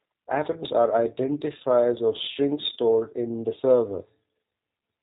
atoms are identifiers of strings stored in the server.